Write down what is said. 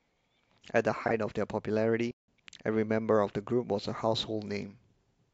at the height of their popularity every member of the group was a household name